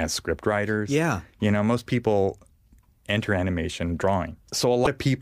as script writers. Yeah, you know, most people enter animation drawing. So a lot of